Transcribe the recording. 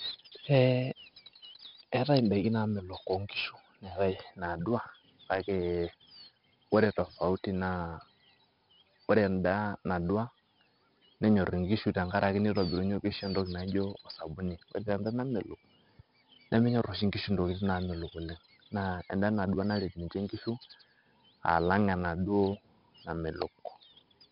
Eh eetae idaikin namelook onkishu, neetae inaadua, kake ore tofauti naa, ore enda nadua, nenyor inkishu tenkaraki nenyor inkishu entoki naijo osabuni. Ore enda namelok, nemenyor oshi nkishu intokiting' namelook oleng'. Naa ena nadua naret ninche nkishu alang' enaduo namelok.